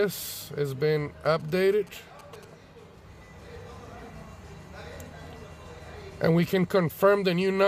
is, it's been updated. And we can confirm the new